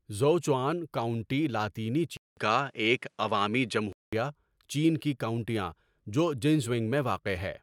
Zuoquan county لاطینی چین کا ایک عوامی جمہوریہ چین کی کاؤنٹیاں جو جنژونگ میں واقع ہے.